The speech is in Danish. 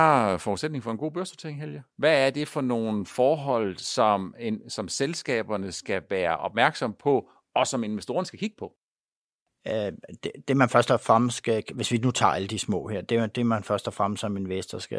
er forudsætningen for en god børsnotering, Helge? Hvad er det for nogle forhold, som, en, som selskaberne skal være opmærksom på, og som investoren skal kigge på? Øh, det, det man først og fremmest skal, hvis vi nu tager alle de små her, det, det man først og fremmest som investor skal